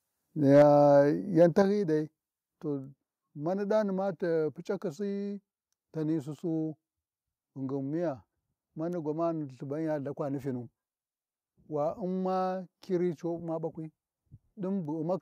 niya yan tahyiyi dai to mani ɗani dai to puc’akasi tani susuwu ghigin miya, mani gwamani suban ya Lthakwa nufinu, wa U’mm ma kiri C’u umma ɓakwi, ɗin bu U’mmakai